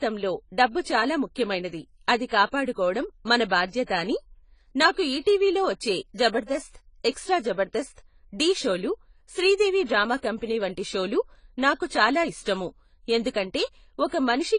జీవితంలో డబ్బు చాలా ముఖ్యమైనది. అది కాపాడుకోవడం మన బాధ్యత అని నాకు ఈటీవీలో వచ్చే జబర్దస్త్ ఎక్సట్రా జబర్దస్త్ ఢీ షోలు శ్రీదేవి డ్రామా కంపెనీ వంటి షోలు నాకు చాలా ఇష్టము. ఎందుకంటే ఒక మనిషికి